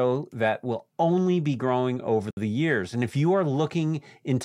show that will only be growing over the years. And if you are looking into